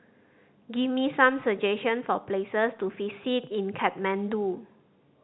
give me some suggestion for places to visit in Kathmandu